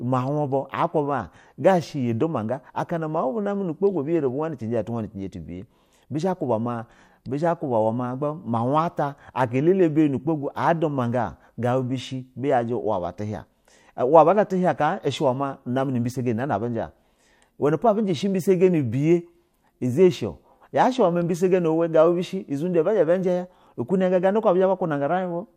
a mau mubu wama akubi a ashɛ iyɛ uduma, ga mau bu namɛ nu ugbo gu abuwani cijɛ an tu wanacinjɛ tu biyɛ bizhɛ ba kuba wama, bizhɛ kuba. We ma mau ata abanɛ nu ugbo gu a dumaga in tu duma ga tubiyɛ ga bu da uwaba ata zha ma bu hia uwaba ata, wala ata tihan ka namɛ nu bisa gani na a bujɛ hin, wɛno po abu jɛshɛ ubɛ sagani ubɛ ya uza ashɛ o yashɛ gabu bishɛ zunda abazha banda ukuna ga urin yi bu.